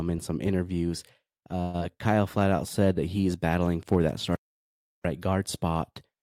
in some interviews. Uh, Kyle flat out said that he is battling for that starting right guard spot.